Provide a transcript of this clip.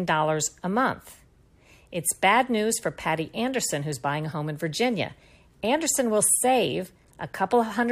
a month. It's bad news for Patty Anderson, who's buying a home in Virginia. Anderson will save a couple hundred